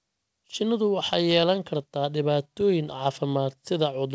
Shinnidu waxay yeelan kartaa dhibaatooyin caafimaad sida